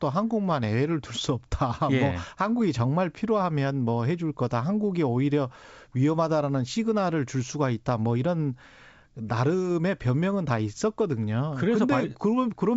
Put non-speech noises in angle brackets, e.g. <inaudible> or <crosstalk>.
한국만 예외를 둘 수 없다. <laughs> 뭐 예. 뭐 한국이 정말 필요하면 뭐 해줄 거다. 한국이 오히려 위험하다라는 시그널을 줄 수가 있다. 뭐 이런 나름의 변명은 다 있었거든요. 그래서 바이... 그러면 그러면